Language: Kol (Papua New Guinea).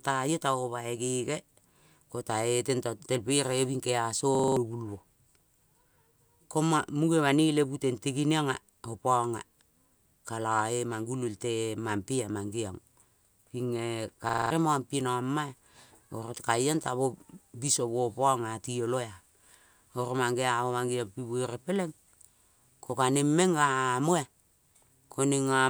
ta io ta mo boi gere ko ta e tento tel pereve bing keaso ulobul mo. Ko munge banoi le bu tente geniong ea opong ea kalo e manguloi tema mpe ea mange ong ka gerel mong ie kieno ma ea kaiong tamo biso mo pong ea ti olo ea. Oro mangea mo mo mangeng pibuere peleng ko ka neng meng nga mo ea. Ko neng ngo